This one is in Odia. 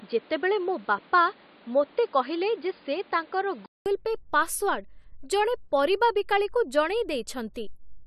ଯେତେବେଳେ ମୋ ବାପା ମୋତେ କହିଲେ ଯେ ସେ ତାଙ୍କର ଗୁଗୁଲ୍ ପେ' ପାସ୍‌ୱାର୍ଡ ଜଣେ ପରିବା ବିକାଳିକୁ ଜଣେଇ ଦେଇଛନ୍ତି।